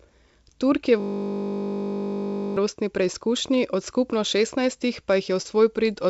Turk je hitrostni preizkušnji, od skupno šestnajstih pa jih je v svoj prid